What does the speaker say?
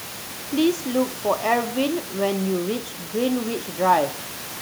please look for Ervin when you reach Greenwich Drive